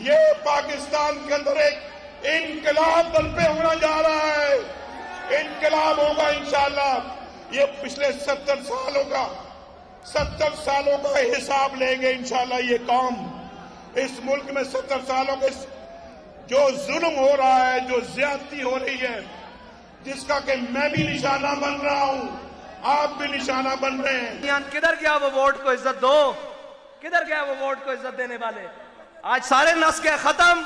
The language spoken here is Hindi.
ये पाकिस्तान के अंदर एक इनकलाब बल पे होना जा रहा है इनकलाब होगा इंशाला ये पिछले सत्तर सालों का सत्तर सालों का हिसाब लेंगे इंशाला ये काम इस मुल्क में सत्तर सालों के जो जुल्म हो रहा है जो ज्यादती हो रही है जिसका कि मैं भी निशाना बन रहा हूं आप भी निशाना बन रहे हैं किधर गया वो वोट को इज्जत दो किधर गया वो वोट को इज्जत देने वाले आज सारे नस के खत्म